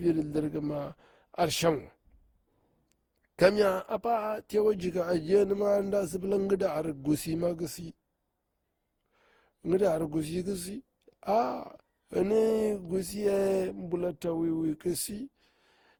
virir thlirkima ashem, kamnya apa ti yakwa jika ajiyan ma, nda si pila kiza ar gusi ma ki si, aa gusi ey, bulata wiwi ki si,